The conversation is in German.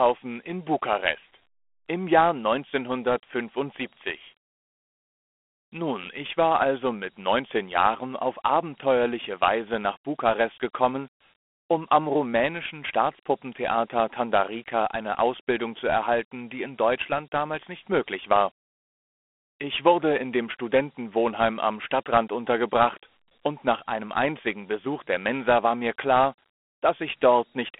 Einkaufen in Bukarest im Jahr 1975. Nun, ich war also mit 19 Jahren auf abenteuerliche Weise nach Bukarest gekommen, um am rumänischen Staatspuppentheater Tandarica eine Ausbildung zu erhalten, die in Deutschland damals nicht möglich war. Ich wurde in dem Studentenwohnheim am Stadtrand untergebracht, und nach einem einzigen Besuch der Mensa war mir klar, dass ich dort nicht